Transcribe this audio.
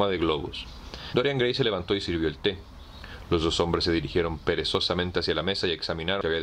de globos. Dorian Gray se levantó y sirvió el té. Los dos hombres se dirigieron perezosamente hacia la mesa y examinaron que había